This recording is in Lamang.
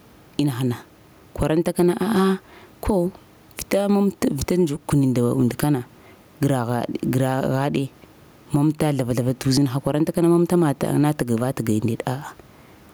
ina hana kwarantaka na a'a ko vita mamti, vita dzukəni nda und kana graghaɗ-graghaɗe məmta zləva-zləva tə uzinha kwarantaka na məmta mataŋna təgava-təgayiŋ nde ɗe a'a